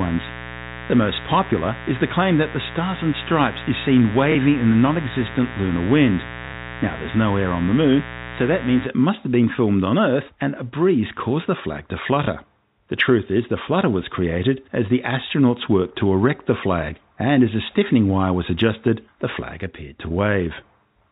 ones. The most popular is the claim that the Stars and Stripes is seen waving in the non existent lunar wind. Now, there's no air on the moon, so that means it must have been filmed on Earth and a breeze caused the flag to flutter. The truth is, the flutter was created as the astronauts worked to erect the flag, and as a stiffening wire was adjusted, the flag appeared to wave.